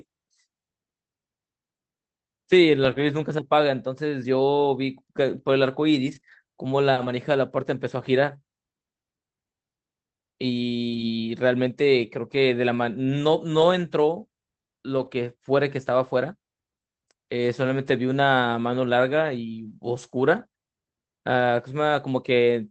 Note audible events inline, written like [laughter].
[laughs] Sí, el arco iris nunca se apaga. Entonces, yo vi que por el arco iris cómo la manija de la puerta empezó a girar. Y realmente creo que de la man no, no entró lo que fuera que estaba afuera. Eh, solamente vi una mano larga y oscura. ah, que se llama como que